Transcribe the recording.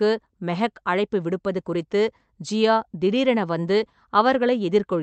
மெஹக் அழைப்பு விடுப்பது குறித்து ஜியா திடீரென வந்து அவர்களை